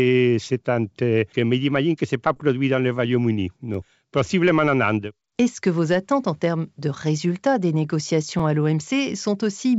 était 70. Mais j'imagine que ce n'est pas produit dans le Royaume-Uni, non. Possiblement en Inde. Est-ce que vos attentes en termes de résultats des négociations à l'OMC sont aussi